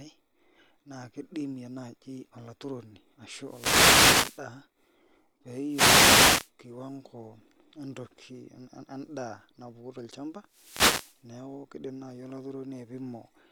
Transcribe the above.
na kidimi naji olaturoni ashu olaremoni lendaa peyiolou kiwango entoki endaa napuku tolchamba, neaku kindim nai olaturoni aipimo